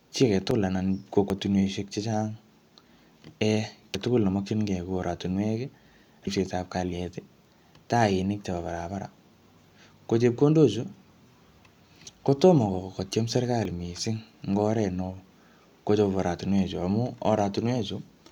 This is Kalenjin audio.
chi age tugul anan kokwotunweshek chechang um kiy age tugul nemkchinkey kou oratunwek, ripsetab kalyet, tainik chebo barabara. Ko chepkondok chu, kotomo kotiem serikali missing eng oret neoo kochop oratunwek chu amu oratunwek chu,